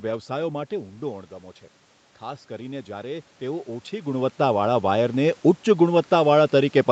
વ્યવસાયો માટે ઊંડો અણગમો છે, ખાસ કરીને જ્યારે તેઓ ઓછી ગુણવત્તાવાળા વાયરને ઉચ્ચ ગુણવત્તાવાળા તરીકે